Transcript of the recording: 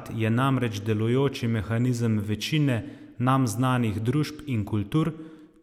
je namreč delujoči mehanizem večine nam znanih družb in kultur,